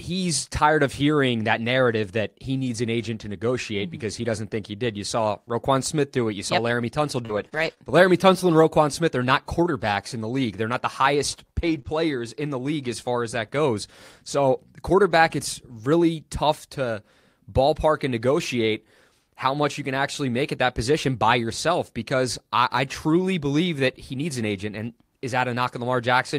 he's tired of hearing that narrative that he needs an agent to negotiate mm-hmm. because he doesn't think he did. You saw Roquan Smith do it. You saw yep. Laremy Tunsil do it. Right. But Laremy Tunsil and Roquan Smith are not quarterbacks in the league. They're not the highest paid players in the league as far as that goes. So quarterback, it's really tough to ballpark and negotiate how much you can actually make at that position by yourself because I, I truly believe that he needs an agent. And is that a knock on Lamar Jackson?